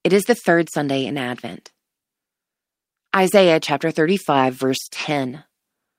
It is the third Sunday in Advent. Isaiah chapter 35, verse 10.